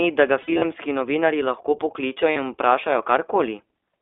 da ga filmski novinarji lahko pokličejo in vprašajo kar koli?